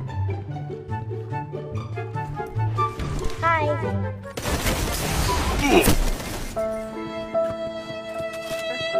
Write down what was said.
Hi.